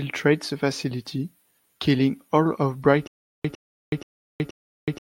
infiltrates the facility, killing all of Brightling's